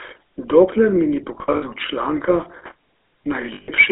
Dokler mi ni pokazal članka Najlepše